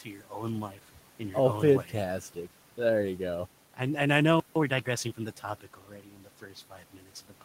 to your own life in your oh, own fantastic. way. fantastic. There you go. And, and I know we're digressing from the topic already in the first five minutes of the podcast.